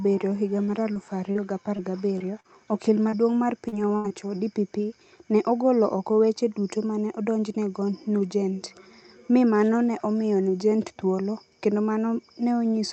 2017, okil maduong ' mar piny owacho (DPP) ne ogolo oko weche duto ma ne odonjnego Nugent, mi mano ne omiyo Nugent thuolo, kendo mano ne onyiso